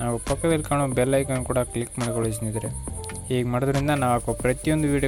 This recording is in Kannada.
ನಾವು ಪಕ್ಕದಲ್ಲಿ ಕಾಣೋ ಬೆಲ್ ಐಕನ್ ಕೂಡ ಕ್ಲಿಕ್ ಮಾಡ್ಕೊಳ್ಳಿ ಸ್ನೇಹಿತರೆ ಹೀಗೆ ಮಾಡೋದ್ರಿಂದ ನಾವು ಹಾಕೋ ಪ್ರತಿಯೊಂದು ವೀಡಿಯೋ